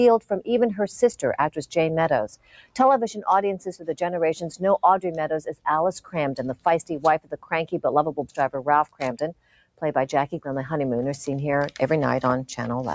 from even her sister, actress Jayne Meadows. Television audiences through the generations know Audrey Meadows as Alice Kramden, the feisty wife of the cranky but lovable driver Ralph Kramden, played by Jackie Gleason the Honeymooners, seen here every night on Channel 11.